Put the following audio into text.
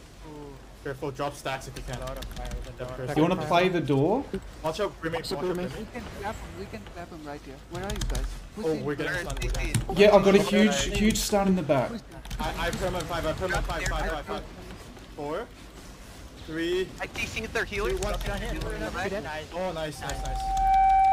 Careful, drop stacks if you can. You wanna play the door? Watch out, Grimmy. Watch out, Grimmy. We can clap him, we can him right here. Where are you guys? Who's oh, we're getting stunned. Yeah, I've got a huge, huge stun in the back. I, I my 5, I perma 5, 5, 5, 5. 4, 3, I DC their healer. Oh, nice, nice,